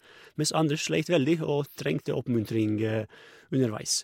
Mens andre sleit veldig og trengte oppmuntring underveis.